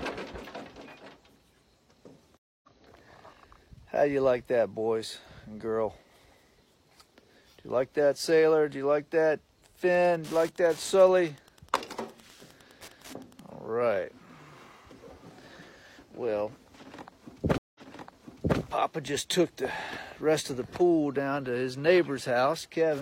How do you like that, boys and girl? Do you like that, Sailor? Do you like that, Finn? Do you like that, Sully? All right well, Papa just took the rest of the pool down to his neighbor's house, Kevin.